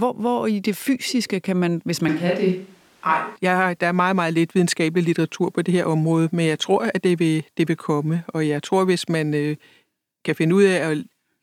hvor, hvor i det fysiske kan man, hvis man kan det? Nej, jeg, der er meget, meget lidt videnskabelig litteratur på det her område, men jeg tror, at det vil, det vil komme. Og jeg tror, hvis man øh, kan finde ud af at,